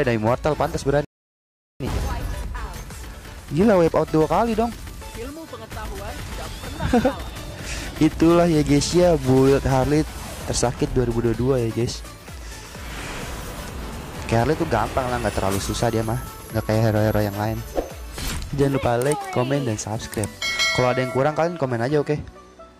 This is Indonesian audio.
ada immortal, pantas berani. Gila, wipe out dua kali dong. Ilmu pengetahuan Itulah ya guys ya, build Harley tersakit 2022 ya guys. Kayak Harley tuh gampang lah, nggak terlalu susah dia mah nggak kayak hero-hero yang lain jangan lupa like komen dan subscribe kalau ada yang kurang kalian komen aja oke okay?